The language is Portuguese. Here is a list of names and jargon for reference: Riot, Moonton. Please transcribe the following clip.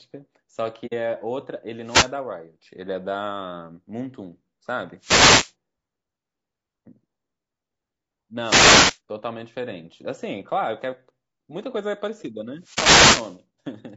só que é outra. Ele não é da Riot, ele é da Moonton, sabe? Não, totalmente diferente. Assim, claro que é- muita coisa é parecida, né? Só muda o nome.